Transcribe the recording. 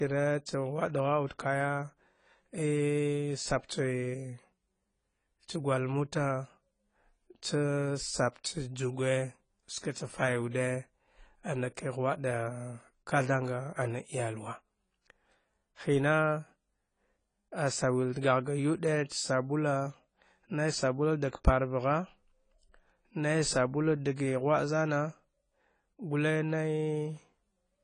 dashire cha ghwa’a da ghwa’a wude kaya ei sap chee cha gwalamuta ch sap cha jugwe ska cha fayi wude ana ke ghwai da kathanga ana iyalwa hina asawil dagagh ga yuɗe cha sabula nai sabula dak par vgha